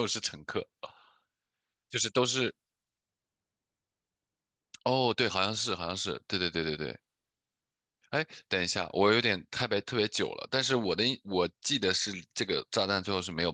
是乘客，就是都是哦，对，好像是好像是，对对对对对。哎，等一下，我有点太别特别久了，但是我的印我记得是这个炸弹最后是没有